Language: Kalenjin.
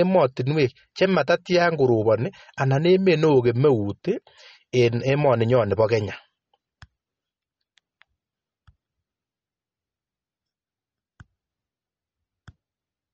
emotinwek chematatyan koroponi anan emet newoo kemeut en emoninyon nipo Kenya